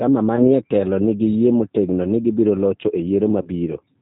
Chama manie telo nigi yie motegno ni gibiro locho e yiero mabiro.